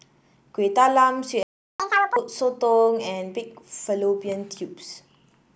Kuih Talam sweet and Sour Sotong and Pig Fallopian Tubes